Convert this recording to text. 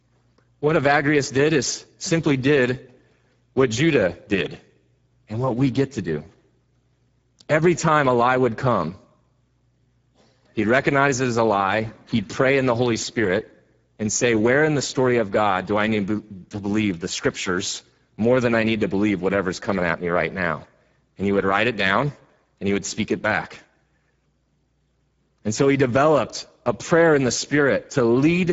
What Evagrius did is simply did what Judah did and what we get to do. Every time a lie would come, he'd recognize it as a lie, he'd pray in the Holy Spirit and say, Where in the story of God do I need to believe the scriptures more than I need to believe whatever's coming at me right now? And he would write it down and he would speak it back. And so he developed a prayer in the Spirit to lead